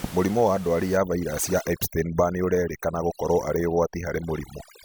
mũrimũ wa ndwari ya vairaci ya Epsteinn Barr nĩũrerĩkana gũkorwo arĩ ũgwati harĩ mũrimũ